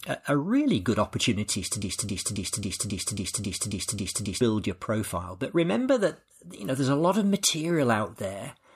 are really good opportunities to build your profile. But remember that you know there's a lot of material out there